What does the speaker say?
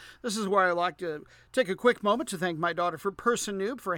this is where I like to take a quick moment to thank my daughter for Person Noob for